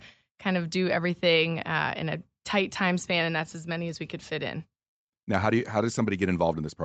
kind of do everything uh, in a tight time span, and that's as many as we could fit in. Now, how do you, how does somebody get involved in this